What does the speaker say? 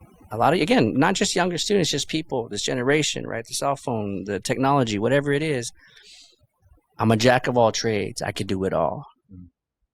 a lot of again not just younger students, just people, this generation, right? The cell phone, the technology, whatever it is. I'm a jack of all trades. I could do it all. Mm.